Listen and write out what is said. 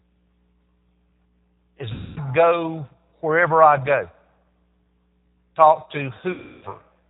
As I go wherever I go, talk to whoever,